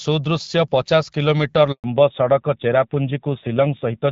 ସୁଦୃଶ୍ୟ ପଚାଶ କିଲୋମିଟର ଲମ୍ବ ସଡ଼କ ଚେରାପୁଞ୍ଜିକୁ ଶିଲଂ ସହିତ